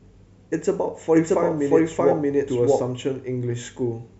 it's about forty five minutes' walk to Assumption English School